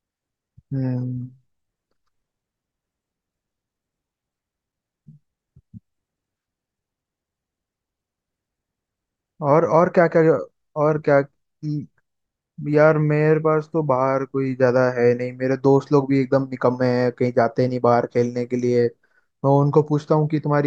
हम्म और और क्या क्या और क्या यार मेरे पास तो बाहर कोई ज्यादा है नहीं मेरे दोस्त लोग भी एकदम निकम्मे हैं कहीं जाते नहीं बाहर खेलने के लिए मैं उनको पूछता हूँ कि तुम्हारी